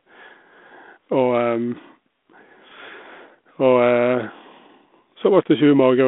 og Og så vart det sju magre